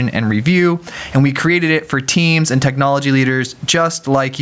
and Review, and we created it for teams and technology leaders just like